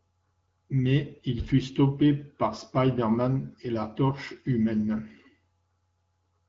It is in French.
Mais il fut stoppé par Spider-Man et la Torche Humaine.